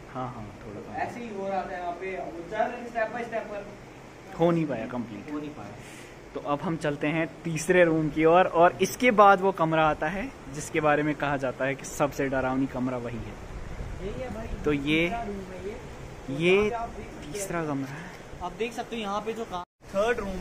हाँ हाँ थोड़ा ऐसे ही हो रहा था यहाँ पे वो चल स्टेप बाय स्टेप पर हो नहीं पाया कंप्लीट हो नहीं पाया तो अब हम चलते हैं तीसरे रूम की ओर और, और इसके बाद वो कमरा आता है जिसके बारे में कहा जाता है कि सबसे डरावनी कमरा वही है, भाई तो ये ये, ये तीसरा कमरा है आप देख सकते हो यहाँ पे जो काम थर्ड रूम